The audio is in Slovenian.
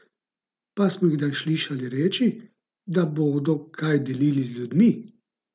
Pa smo jih kdaj slišali reči, da bodo kaj delili z ljudmi?